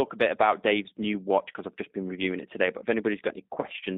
talk a bit about Dave's new watch because I've just been reviewing it today. But if anybody's got any questions